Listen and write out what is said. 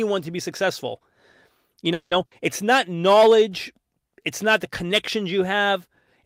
anyone to be successful you know, it's not knowledge, it's not the connections you have,